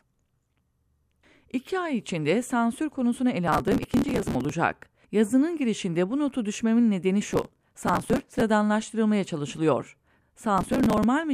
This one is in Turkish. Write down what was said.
İki ay içinde sansür konusunu ele aldığım ikinci yazım olacak. Yazının girişinde bu notu düşmemin nedeni şu. Sansür sıradanlaştırılmaya çalışılıyor. Sansür normalmiş